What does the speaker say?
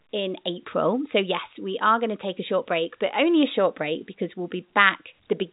in April. So, yes, we are going to take a short break, but only a short break because we'll be back the